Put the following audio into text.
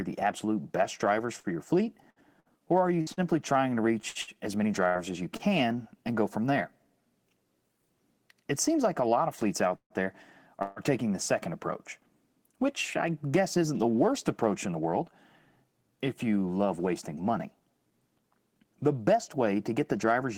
the absolute best drivers for your fleet? Or are you simply trying to reach as many drivers as you can and go from there? It seems like a lot of fleets out there are taking the second approach, which I guess isn't the worst approach in the world if you love wasting money. The best way to get the drivers